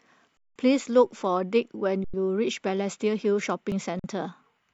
please look for Dirk when you reach Balestier Hill Shopping Centre